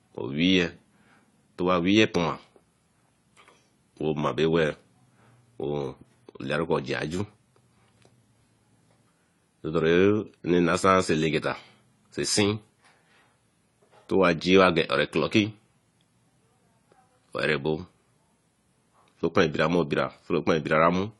o weeye. Weeye toma o mar bay weeh ye toma omabeweeh laya ko a ja ju redore ank nasan sey egeta se seen tay oya gee tay aro clocki abo okapunnu biramu oo bira okun biraramu